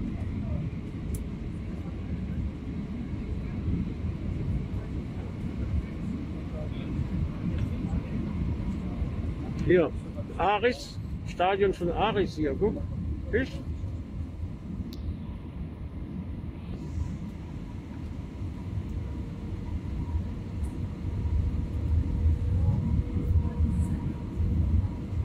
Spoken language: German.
Hier, Aris, Stadion von Aris hier, guck, ich.